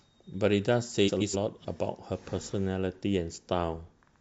but IT does says A lot about her personality and style